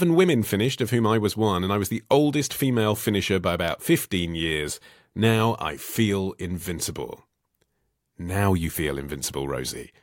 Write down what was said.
women finished, of whom I was one, and I was the oldest female finisher by about 15 years. Now I feel invincible. Now you feel invincible, Rosie.